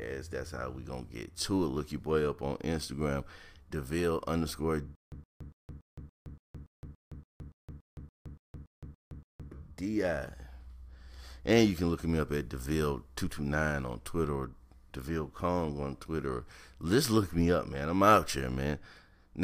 that's how we going to get to it. Look your boy up on Instagram Deville underscore D D I. And you can look me up at Deville229 on Twitter or Deville Kong on Twitter. Just look me up, man. I'm out here, man.